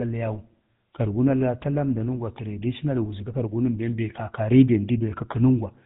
ela yau, kargunən kargunanem bem be kakari bendi be kalgənəngwa